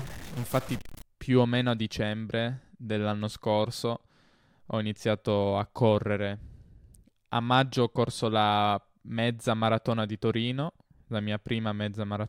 infatti più o meno a dicembre dell'anno scorso ho iniziato a correre. A maggio ho corso la mezza maratona di Torino, la mia prima mezza